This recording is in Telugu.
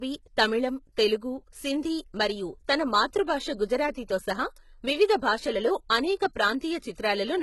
తమిళం, తెలుగు, సింధీ మరియు తన మాతృభాష గుజరాతీతో సహా వివిధ భాషలలో అనేక ప్రాంతీయ చిత్రాలలో